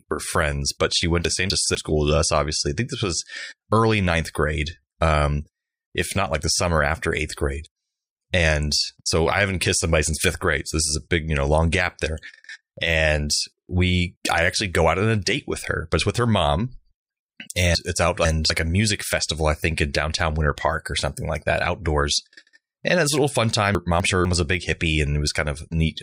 were friends, but she went to the same school as us, obviously. I think this was early ninth grade, um, if not like the summer after eighth grade. And so I haven't kissed somebody since fifth grade. So this is a big, you know, long gap there. And we, I actually go out on a date with her, but it's with her mom. And it's out like a music festival, I think, in downtown Winter Park or something like that, outdoors. And it's a little fun time. Her mom was a big hippie and it was kind of neat.